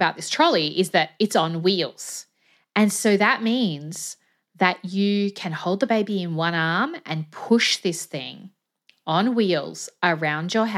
about this trolley is that it's on wheels. And so that means that you can hold the baby in one arm and push this thing on wheels around your